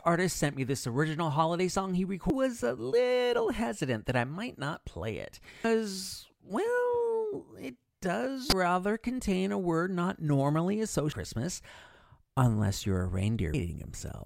artist sent me this original holiday song he recorded, was a little hesitant that I might not play it because, well, it does rather contain a word not normally associated Christmas, unless you're a reindeer vacating himself.